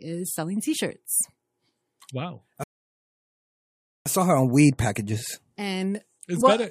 is selling T-shirts. Wow! I saw her on weed packages. And it's well, better.